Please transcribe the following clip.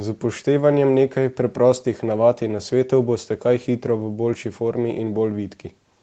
Z upoštevanjem nekaj preprostih navad in nasvetov boste kaj hitro v boljši formi in bolj vitki.